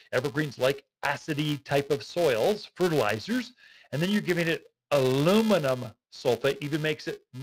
Evergreens like acidy type of soils, fertilizers, and then you're giving it aluminum sulfate, even makes it